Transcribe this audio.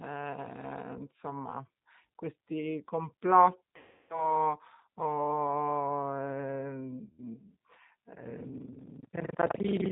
eh, eh, insomma, questi complotti o ho, ehm, ehm, tentativi